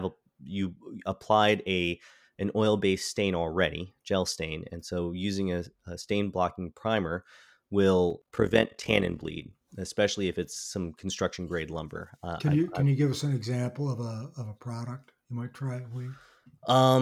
a, you applied a an oil based stain already, gel stain, and so using a, a stain blocking primer will prevent tannin bleed, especially if it's some construction grade lumber. Uh, can you I, can you give us an example of a of a product you might try? We um,